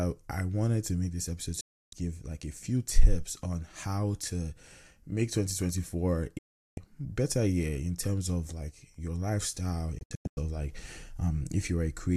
that I wanted to make this episode to give like a few tips on how to make 2024 better year in terms of like your lifestyle in terms of like um if you're a